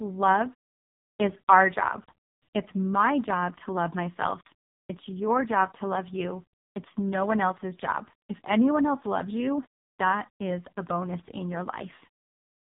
love is our job. It's my job to love myself. It's your job to love you. It's no one else's job. If anyone else loves you, that is a bonus in your life.